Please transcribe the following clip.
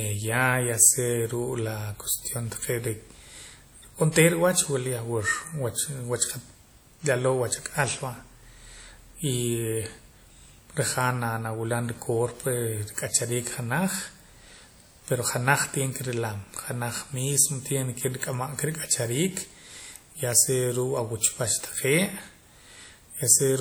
meeya ya sea ruu' la cuestión taqee' reh onteera wach wila yahwur wach lalo'' wach ak'al va y rajaam naa nawilam rikoor pue rik'achariik janaj pero janaj tiene ke nrilam janaj mismo tiene ke nrik'amam ka rik'achariik ya sea ruu' awuchpach taqee' ya sea